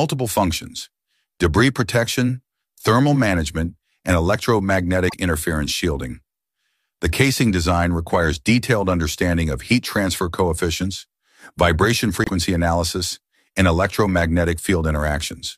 multiple functions, debris protection, thermal management, and electromagnetic interference shielding. The casing design requires detailed understanding of heat transfer coefficients, vibration frequency analysis, and electromagnetic field interactions.